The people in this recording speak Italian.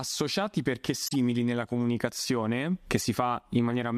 associati perché simili nella comunicazione, che si fa in maniera